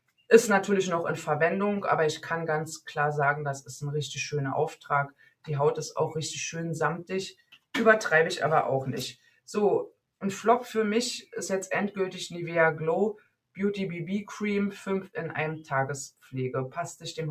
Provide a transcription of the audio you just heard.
Ist natürlich noch in Verwendung, aber ich kann ganz klar sagen, das ist ein richtig schöner Auftrag. Die Haut ist auch richtig schön samtig. Übertreibe ich aber auch nicht. So, ein Flop für mich ist jetzt endgültig Nivea Glow Beauty BB Cream 5 in einem Tagespflege. Passt sich dem